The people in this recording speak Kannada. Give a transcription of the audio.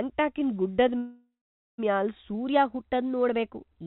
ಗ್ಯಾಂಗ್ಟಾಕಿನ್‌ ಗುಡ್ಡದ್‌ ಮ್ಯಾಲ್ ಸೂರ್ಯ ಹುಟ್ಟದ್‌ ನೋಡ್ಬೇಕು,